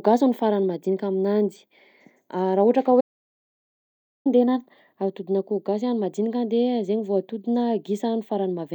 gasy no farany madinika aminanjy raha ohatra ka hoe tandenana, atodin'akoho gasy a no madinika de zaigny vao atodinà gisa no farany maventy,